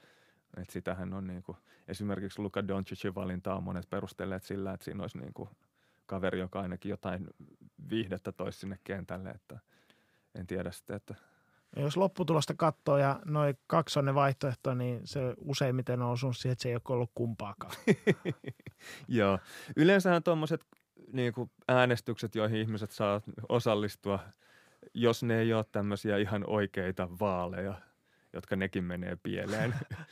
Et sitähän on niin kuin, esimerkiksi Luka Doncicin valinta on monet perustelleet sillä, että siinä olisi niin kuin kaveri, joka ainakin jotain viihdettä toisi sinne kentälle. Että en tiedä sitten, että – jos lopputulosta katsoo ja noin kaksi on ne vaihtoehto, niin se useimmiten on osunut siihen, että se ei ole ollut kumpaakaan. Joo. Yleensähän tuommoiset niin äänestykset, joihin ihmiset saa osallistua, jos ne ei ole tämmöisiä ihan oikeita vaaleja, jotka nekin menee pieleen.